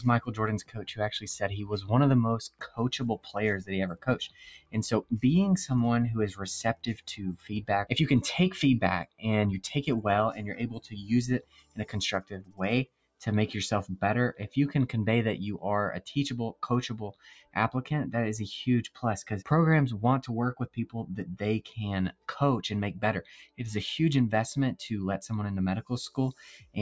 Michael Jordan's coach who actually said he was one of the most coachable players that he ever coached. And so being someone who is receptive to feedback, if you can take feedback and you take it well and you're able to use it in a constructive way, to make yourself better. If you can convey that you are a teachable, coachable applicant, that is a huge plus because programs want to work with people that they can coach and make better. It is a huge investment to let someone into medical school